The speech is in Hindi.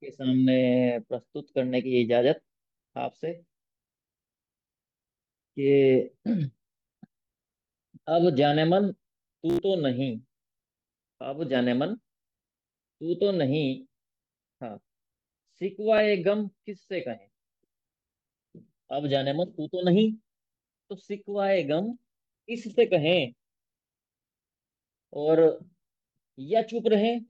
सामने प्रस्तुत करने की इजाजत आपसे कि अब जाने मन तू तो नहीं अब जाने मन तू तो नहीं हाँ सिकवाए गम किससे कहें अब जाने मन तू तो नहीं तो सिकवाए गम किससे कहें और या चुप रहें